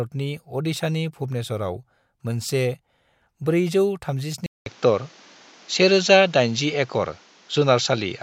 भारतनि ओडिशानि भुवनेश्वरआव मोनसे 437-हेक्टर (1,080-एकड़) जुनारसालि